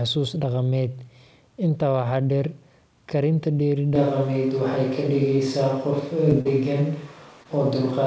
xasuus dhaqameed. Intaa waxaa dheer, karinta dheri dhaqameed waxay kaa dhigaysaa qof deggan oo dulqaad